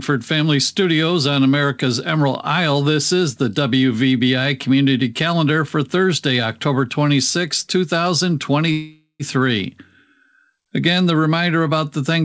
Langford family studios on America's Emerald Isle, this is the WVBI Community Calendar for Thursday, October 26, 2023. Again, the reminder about the